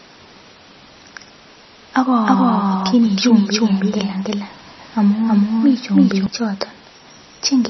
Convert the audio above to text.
akobutchini chumbik en gila amun mi chumbik choton